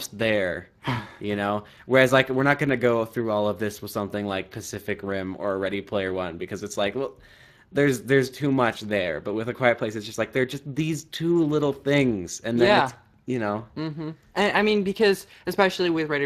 there you know whereas like we're not going to go through all of this with something like pacific rim or ready player one because it's like well there's there's too much there but with a quiet place it's just like they're just these two little things and then yeah. it's you know mm-hmm. and i mean because especially with ready